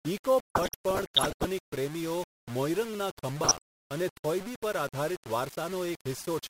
eCop Pat પણ કાલ્પનિક પ્રેમીઓ મોઇરંગના ખંબા અને થોઇબી પર આધારિત વારસાનો એક હિસ્સો